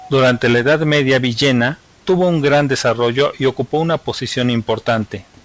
Durante la Edad Media Villena tuvo un gran desarrollo y ocupó una posición importante.